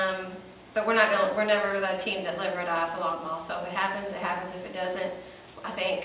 um, but we're not going, we're never the team that live or die for long ball. So if it happens, it happens. If it doesn't, I think